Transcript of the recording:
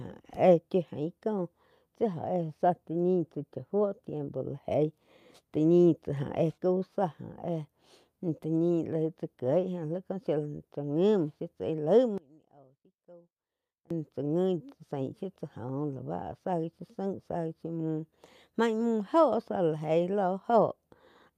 jó éh chiu ji ko tsi óh éh záh tá ñi tsá cha fuo tiempo la jeíg ti ñi tsá jo éh cau záh jo éh tá ñi lai tsá kieg jo li có la tsá ngui muo tsá íh laum muo ih ni óh shiu cau áh ni tsá guin zain shiu tsá joh záh gi shiu zain tsá zá gui shiu mú tsáh main mún joh zá la jeí lo óho-lo